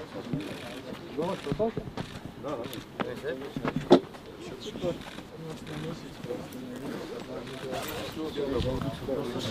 Да, да. Слушай,